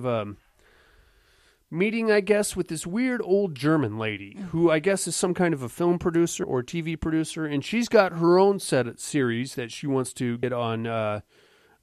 a meeting, I guess, with this weird old German lady mm. who I guess is some kind of a film producer or TV producer. And she's got her own set series that she wants to get on. Uh,